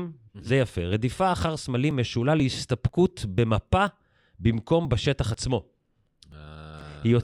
זה יפה, רדיפה אחר סמלים משולה להסתפקות במפה במקום בשטח עצמו. אה. היא